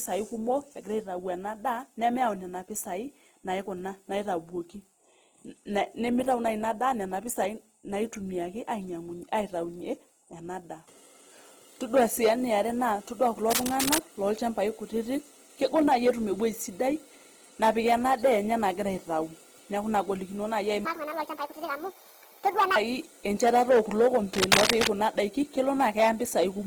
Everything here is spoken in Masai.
impisai kumok egirae aitayu ena daa nemeyau nena pisai naikuna , naitawuoki nemitau nai inadaa nena pisai naitumiaki ainyiangunyie eaitaunyie ena daa . Todua sii eniare naa todua kulo tunganak lolchambai kutitik kegol nai etum ewuei sidai napik ena daa enye nagira aitau , niaku nena golikinot nai eimaa iltunganak lolchambai kutitik amu todua naa enchetata okulo kompe lopiki kuna daiki , kelo naa keya mpisai